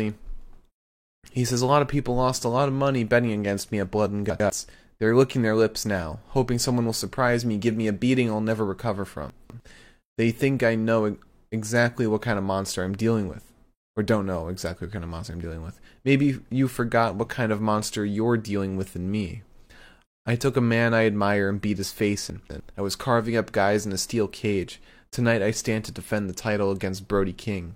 He says a lot of people lost a lot of money betting against me at Blood and Guts. They're licking their lips now, hoping someone will surprise me, give me a beating I'll never recover from. They think I know exactly what kind of monster I'm dealing with, or don't know exactly what kind of monster I'm dealing with. Maybe you forgot what kind of monster you're dealing with in me. I took a man I admire and beat his face in. I was carving up guys in a steel cage. Tonight I stand to defend the title against Brody King.